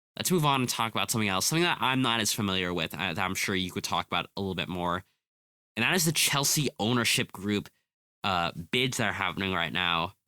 let's move on and talk about something else, something that I'm not as familiar with, uh, That I'm sure you could talk about a little bit more. And that is the Chelsea ownership group uh, bids that are happening right now.